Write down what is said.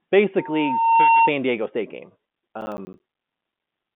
basically since the San Diego State game. Um,